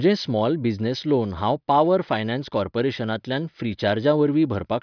म्हजें small business loan हांव Power Finance कॉर्पोरेशनांतल्यान फ्रिचार्जावरवीं परत भरपाक